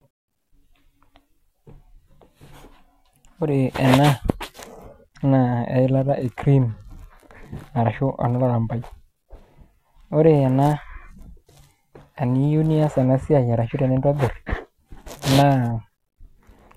Ore ena naa eilata e cream arashu enolairambai ore ena eniyieu nias ena siai arashu tenintobirr naa